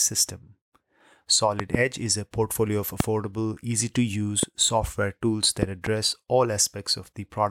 system. Solid Edge is a portfolio of affordable, easy to use software tools that address all aspects of the product